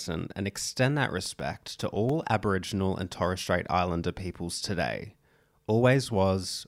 present, and extend that respect to all Aboriginal and Torres Strait Islander peoples today. Always was,